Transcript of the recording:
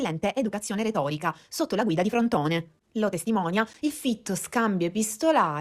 un'eccellente educazione retorica sotto la guida di Frontone. Lo testimonia il fitto scambio epistolare